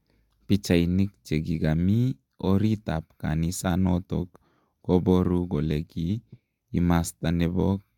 Pichainik chegamii orrit ap kanisanotok koboru kole kii imasta nepo